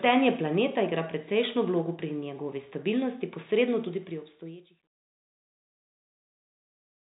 Vrtenje planeta igra precejšnjo vlogo pri njegovi stabilnosti, posredno tudi pri obstoječih letnih časih in predvidljivem